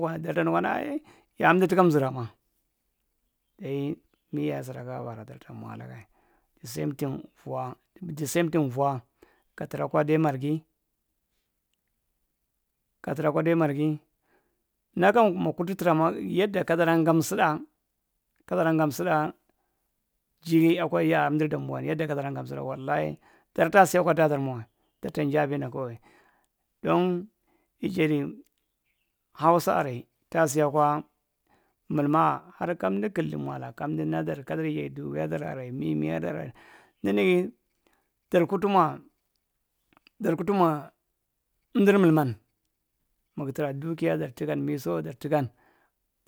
wa dartanu kaka yaa emdu tuka emzurama deyi miyaye sura kuga bara darta mwalaga disemting vwa disemting vwan katura’kwa iday margi ka trakwa iday margi lakan muk kurtu tra ma yedda kadara gamtsuda’kuran walaahi daradaa siakwa’daydarmamae datran najae vida kawa dan ijadi hausa’aray tasiakwa mulmaa’ har kamdu killi mola kamdu nadir kajar yeydura dar aray mimiyiadar aray ninigi darkurtu mwa darkurtu mwa emdir mulman mug tra dukia dar tukan miso dartukan